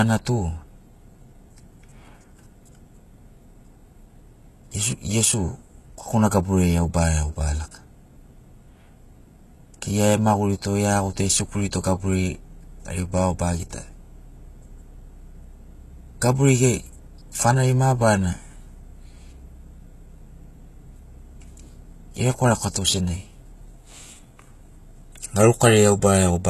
tu iesu kwakuna gaburiai au bara iaḡo au ba laka ia gemagurito esikulito gaburiai bara iaḡo bara gita gaburi fanari mabarana erekwarekwato sena ḡarukariai au bara iaḡo